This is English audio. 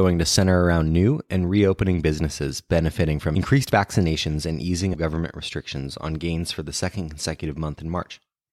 going to center around new and reopening businesses benefiting from increased vaccinations and easing of government restrictions on gains for the second consecutive month in March,